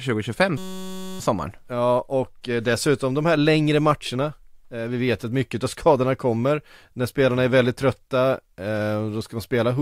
2025 sommaren Ja och eh, dessutom de här längre matcherna eh, Vi vet att mycket av skadorna kommer när spelarna är väldigt trötta Då ska man spela